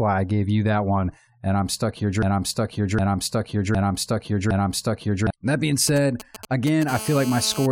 why I gave you that one, and I'm stuck here drinking that being said, again, I feel like my score